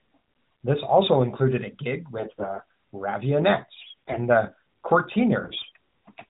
This also included a gig with The Raveonettes and The Courteeners.